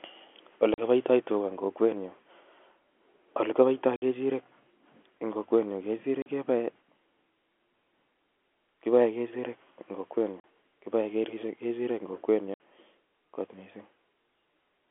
Ole kiboitoo tugaa, en kokwenyun, ole kiboito kechirek en kokwenyun ,kechirek keboe en kokwenyun